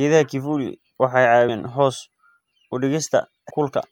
Geedaha kivulili waxay caawiyaan hoos u dhigista heerkulka.